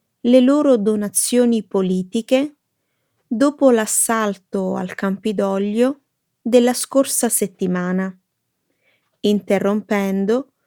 le loro donazioni politiche dopo l'assalto al Campidoglio della scorsa settimana, interrompendo